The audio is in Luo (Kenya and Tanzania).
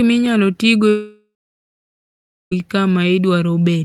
minyalo tigo kama idwaro